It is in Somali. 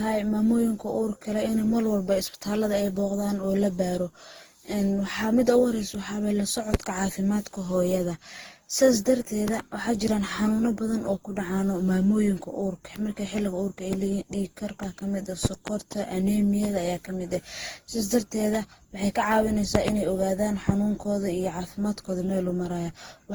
mamoyinka urka leh ini marwalba isbitallada ay boqdaan oo la baaro, Een, midda ugu horreyso waxa waye la socodka cafimadka hoyada .Saas darteeda waxa jiraan xanuuna badan oo ku dhacaano mamoyinka urka ah, marka xilliga urka ay leyhiin, dhiig karka aa kamid ah ,sokorta ,anemiyada ayaa kamid eh. Sidaas darteeda waxey ka cawineysaa iney ogodaan xanunkooda iyo cafimadkooda meel ay marayaan